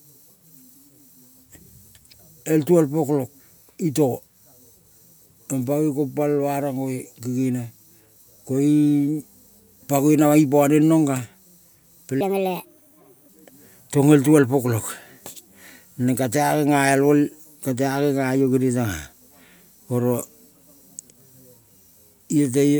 el tvelv oklok itogo mang pangoi, kompa el warangoi kengene koing pangoi namang ipane el. Nonga peleng ele tong el tvelv oklok, neng kata ngenga al mole, kata genga io genetenga oro io teio.